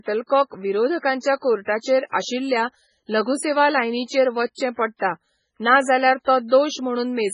shuttlecock विरोधकांच्या कोर्टाचेर आशिल्ल्या लघु सेवा लायनीचेर वचचें पडटा नाजाल्यार तो दोश म्हणून